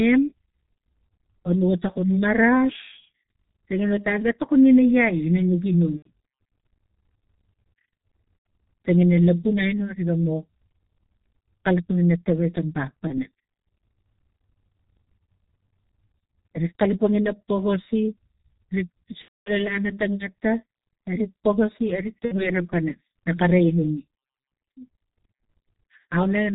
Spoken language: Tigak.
ono ga tukun maras tane no tago ga tokomi iai ina nuk inum tangena lopun aino riga mo kalapang ina tawai tano pak ttana re kalapang ina pogasi rik pusen ina lana tang ata erik pogasi erik ra pana na kare inung aune